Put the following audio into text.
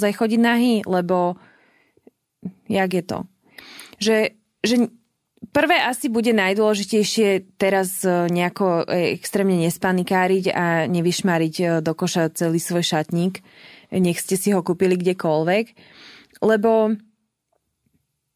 chodiť nahy, lebo jak je to? Že, že prvé asi bude najdôležitejšie teraz e, nejako e, extrémne nespanikáriť a nevyšmariť e, do koša celý svoj šatník, nech ste si ho kúpili kdekoľvek, lebo